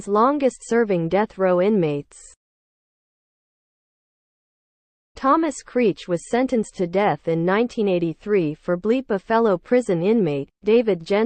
longest-serving death row inmates. Thomas Creech was sentenced to death in 1983 for bleep a fellow prison inmate, David